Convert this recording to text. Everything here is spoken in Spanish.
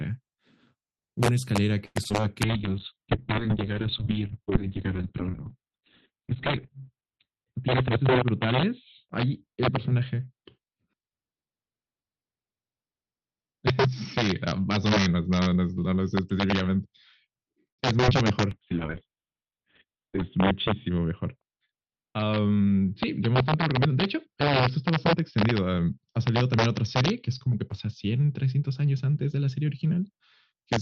una escalera que solo aquellos que pueden llegar a subir pueden llegar al trono. Es que tiene frases muy brutales. Ahí el personaje Sí, ah, más o menos, no, no, no lo sé específicamente. Es mucho mejor si la ves, es muchísimo mejor. Um, sí, Game of Thrones te lo recomiendo. De hecho, el universo está bastante extendido. Um, ha salido también otra serie que es como que pasa 100, 300 años antes de la serie original, que es